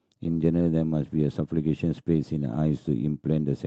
in general there must be a space in the eyes to implant the